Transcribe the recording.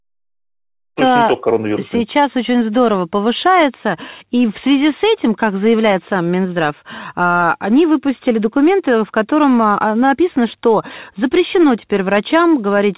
истеричность практика. общества это, сейчас очень здорово повышается, и в связи с этим, как заявляет сам Минздрав, э, они выпустили документы, в котором а, написано, что запрещено теперь врачам говорить